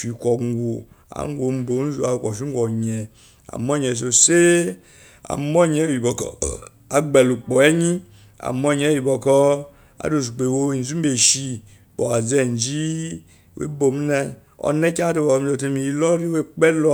kongu aku ngu onzu amuyen sosai amunye iyi bokou a gbele ukpo wu enye ukpo ewowu n zub eshi bokou azenji ba ebo mune onen kyama te boko me zote meyi turi owokpelo